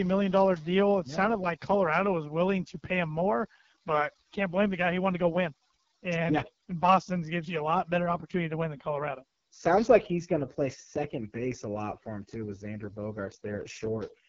million deal. It yeah. sounded like Colorado was willing to pay him more, but can't blame the guy. He wanted to go win. And yeah. Boston gives you a lot better opportunity to win than Colorado. Sounds like he's going to play second base a lot for him, too, with Xander Bogaerts there at short.